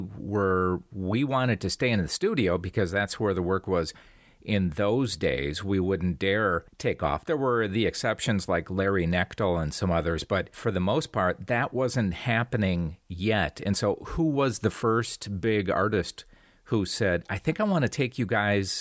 were we wanted to stay in the studio because that's where the work was. In those days, we wouldn't dare take off. There were the exceptions like Larry Knechtel and some others, but for the most part, that wasn't happening yet. And so, who was the first big artist who said, I think I want to take you guys